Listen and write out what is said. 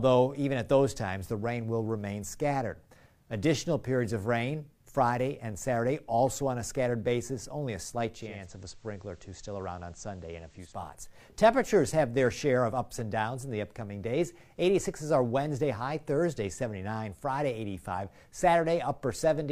although even at those times, the rain will remain scattered. Additional periods of rain Friday and Saturday, also on a scattered basis, only a slight chance of a sprinkler or two still around on Sunday in a few spots. Temperatures have their share of ups and downs in the upcoming days. 86 is our Wednesday high, Thursday 79, Friday 85, Saturday upper 70s,